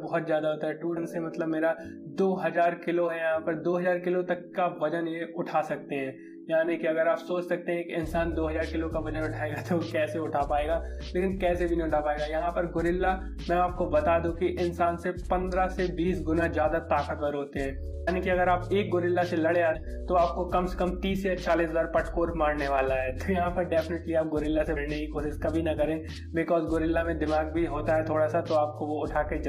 बहुत ज़्यादा होता है टू टन से मतलब मेरा 2000 किलो है यहाँ पर 2000 किलो तक का वजन ये उठा सकते हैं यानी कि अगर आप सोच सकते हैं कि इंसान 2000 किलो का वजन उठाएगा तो कैसे उठा पाएगा लेकिन कैसे भी नहीं उठा पाएगा यहाँ पर गुरिल्ला मैं आपको बता दूं कि इंसान से 15 से 20 गुना ज़्यादा ताकतवर होते हैं है यानी कि अगर आप एक गोरिल्ला से लड़े आते हैं तो आपको कम से कम तीस या चालीस बार पटकोर मारने वाला है तो यहाँ पर डेफिनेटली आप गोरिल्ला से भिड़ने की कोशिश कभी ना करें बिकॉज गोरिल्ला में दिमाग भी होता है थोड़ा सा तो आपको वो उठा के